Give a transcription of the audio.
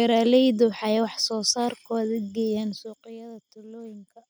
Beeraleydu waxay wax soo saarkooda geeyaan suuqyada tuulooyinka.